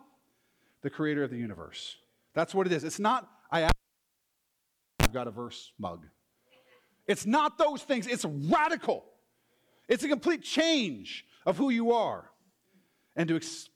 the creator of the universe. That's what it is. It's not, I act I've got a verse mug. It's not those things. It's radical. It's a complete change of who you are. And to